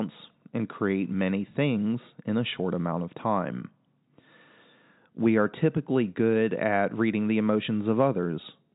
and create many things in a short amount of time. We are typically good at reading the emotions of others.